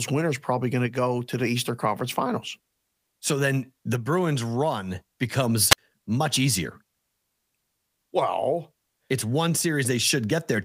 winner is probably going to go to the Eastern Conference Finals. So then the Bruins run becomes much easier. Well, it's one series they should get there